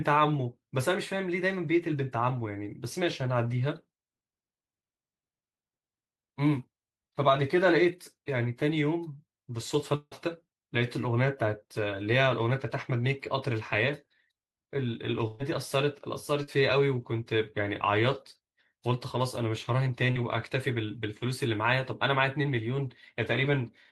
عمه بس انا مش فاهم ليه دايما بيقتل بنت عمه يعني بس ماشي هنعديها فبعد كده لقيت يعني تاني يوم بالصدفة البحتة لقيت الأغنية بتاعت اللي هي الأغنية بتاعت أحمد مكي قطر الحياة ال- الأغنية دي أثرت أثرت فيا قوي وكنت يعني عيطت قلت خلاص أنا مش هراهن تاني وأكتفي بال- بالفلوس اللي معايا طب أنا معايا 2 مليون يعني تقريبا